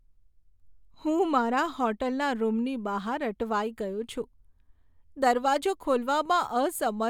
હું મારા હોટલના રૂમની બહાર અટવાઈ ગયો છું, દરવાજો ખોલવામાં અસમર્થ